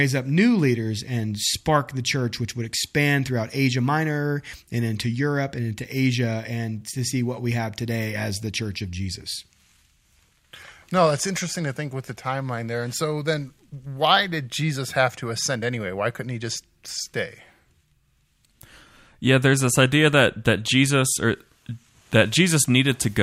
raise up new leaders and spark the church, which would expand throughout Asia Minor and into Europe and into Asia, and to see what we have today as the Church of Jesus. No, that's interesting to think with the timeline there. And so then, why did Jesus have to ascend anyway? Why couldn't he just stay? Yeah, there's this idea that that Jesus or that Jesus needed to